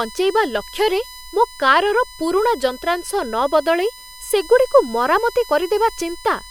ବଞ୍ଚେଇବା ଲକ୍ଷ୍ୟରେ, ମୋ କାରର ପୁରୁଣା ଯନ୍ତ୍ରାଂଶ ନ ବଦଳେଇ ସେଗୁଡ଼ିକୁ ମରାମତି କରିଦେବା ଚିନ୍ତା